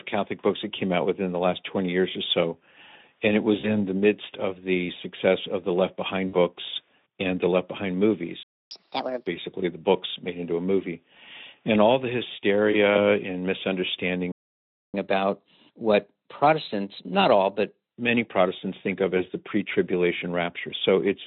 Catholic books that came out within the last 20 years or so. And it was in the midst of the success of the Left Behind books and the Left Behind movies that were basically the books made into a movie. And all the hysteria and misunderstanding about what Protestants, not all, but many Protestants think of as the pre tribulation rapture. So it's